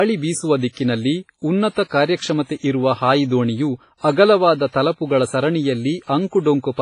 ಗಾಳಿ ಬೀಸುವ ದಿಕ್ಕಿನಲ್ಲಿ, ಉನ್ನತ ಕಾರ್ಯಕ್ಷಮತೆ ಇರುವ ಹಾಯಿ ದೋಣಿಯು ಅಗಲವಾದ ತಲಪುಗಳ ಸರಣಿಯಲ್ಲಿ ಅಂಕುಡೊಂಕು